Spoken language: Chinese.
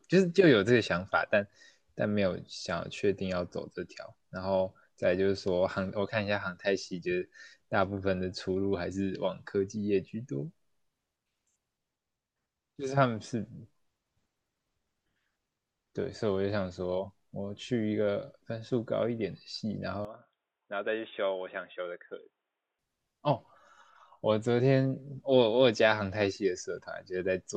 就是就有这个想法，但但没有想要确定要走这条。然后再就是说航，我看一下航太系，就是大部分的出路还是往科技业居多，就是他们是对，所以我就想说，我去一个分数高一点的系，然后然后再去修我想修的课。哦，我昨天我我有加航太系的社团，就是在